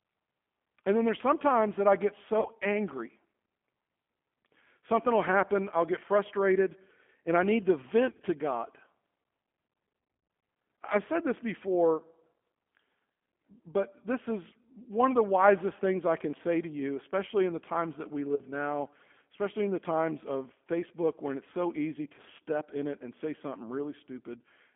And then there's sometimes that I get so angry Something will happen, I'll get frustrated, and I need to vent to God. I've said this before, but this is one of the wisest things I can say to you, especially in the times that we live now, especially in the times of Facebook when it's so easy to step in it and say something really stupid